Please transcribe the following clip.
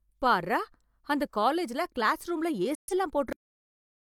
பார்ரா அந்த காலேஜ்ல கிளாஸ் ரூம்ல எல்லாம் போட்டு